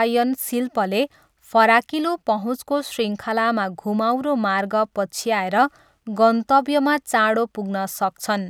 शिल्पले फराकिलो पहुँचको शृङ्खलामा घुमाउरो मार्ग पछ्याएर गन्तव्यमा चाँडो पुग्न सक्छन्।